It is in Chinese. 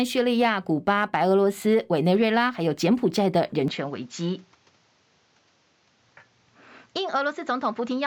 叙利亚、古巴、白俄罗斯、委内瑞拉还有柬埔寨的人权危机。应俄罗斯总统普京邀